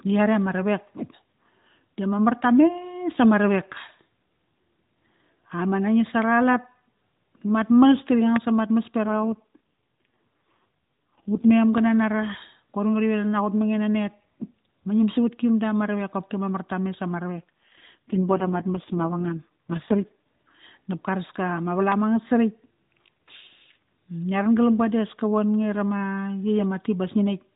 Di lare ama ravek, di ama mar ta mes ama ravek. Ama nangis ara lat. Mat mas di ri ngang samat mas beraqaut. Ut mem qana nara. Koir memar iva rina naqot mange nanet. Ma ngiam savatki vamala ma ravek qopki ama marta mes ama ravek. Tin bondamat mass mavangam, ma sratk, nap garaska, ma valam angat saritk. Ngia ran galamga dias qa vonge rama, yey ama tea bas ngi netk,